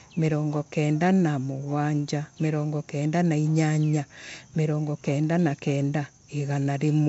mirongo kenda na mugwanja. mirongo kenda nainyanya. mirongo kenda na kenda. igana rimwe.